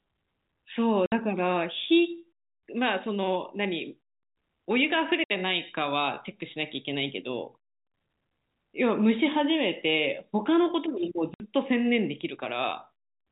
そう。だから、火、まあ、その、何、お湯が溢れてないかはチェックしなきゃいけないけど、要は蒸し始めて、他のことにもうずっと専念できるから、